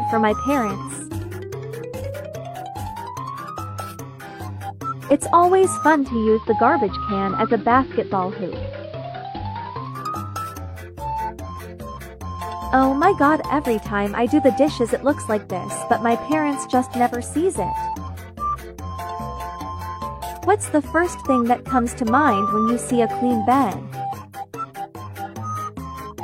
for my parents. It's always fun to use the garbage can as a basketball hoop. Oh my god every time I do the dishes it looks like this but my parents just never sees it. What's the first thing that comes to mind when you see a clean bed?